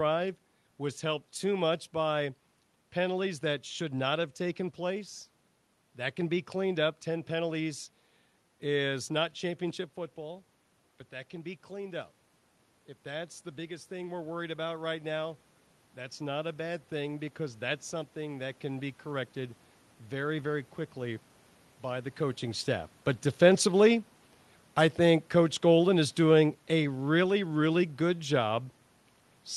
drive was helped too much by penalties that should not have taken place. That can be cleaned up. 10 penalties is not championship football, but that can be cleaned up if that's the biggest thing we're worried about right now, that's not a bad thing because that's something that can be corrected very, very quickly by the coaching staff. But defensively, I think Coach Golden is doing a really, really good job